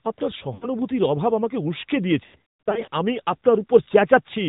আপনার সহানুভূতির অভাব আমাকে উস্কে দিয়েছে, তাই আমি আপনার ওপর চেঁচাচ্ছি!